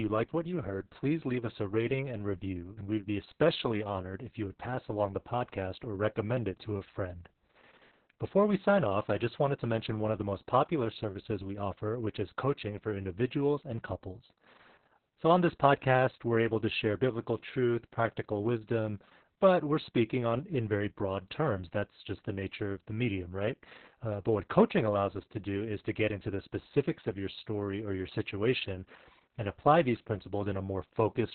you liked what you heard, please leave us a rating and review, and we'd be especially honored if you would pass along the podcast or recommend it to a friend. Before we sign off, I just wanted to mention one of the most popular services we offer, which is coaching for individuals and couples. So, on this podcast, we're able to share biblical truth, practical wisdom, but we're speaking on in very broad terms. That's just the nature of the medium, right? Uh, but what coaching allows us to do is to get into the specifics of your story or your situation and apply these principles in a more focused